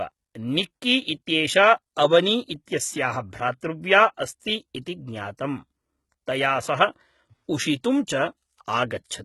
निक्की इत्येषा अवनी इत्यस्याः भ्रातृव्या अस्ति इति ज्ञातं, तया सह उषितुं च आगच्छति।